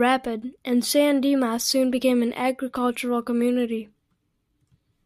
rapid, and San Dimas soon became an agricultural community.